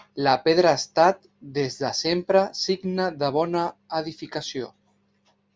La pedra ha estat, des de sempre, signe de bona edificació.